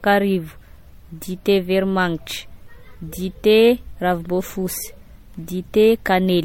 sakarivo, dite veromagnitry, dite ravimboafosy, dite kanely.